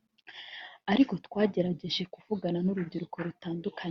Ariko twagerageje kuvugana n’urubyiruko rutandukanye